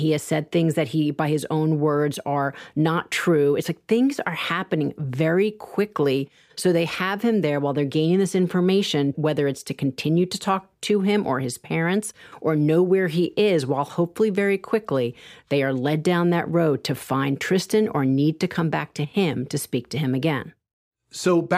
He has said things that he, by his own words, are not true. It's like things are happening very quickly so they have him there while they're gaining this information, whether it's to continue to talk to him or his parents or know where he is, while hopefully very quickly they are led down that road to find Tristyn or need to come back to him to speak to him again. So back